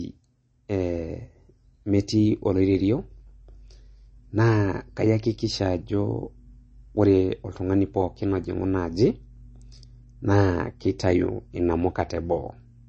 metii oloiterio, naa kayakikisha Ajo ore oltungani pookin ojing'u inaaji naa kitayu inamuka teboo,